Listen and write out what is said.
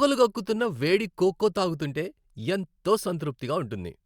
పొగలు గక్కుతున్న వేడి కోకో తాగుతుంటే ఎంతో సంతృప్తిగా ఉంటుంది.